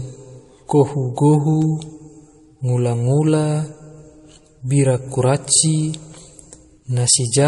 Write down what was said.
gohu, ngula-ngula, bira kuraci, nasi